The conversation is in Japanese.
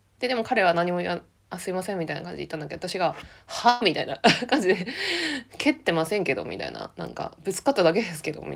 ででも彼は何も言わあすいませんみたいな感じで言ったんだけど私が「はみたいな 感じで「蹴ってませんけど」みたいななんか「ぶつかっただけですけど」み